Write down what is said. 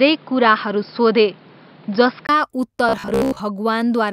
कुराहरू सोधे जसका उत्तरहरू भगवानद्वारा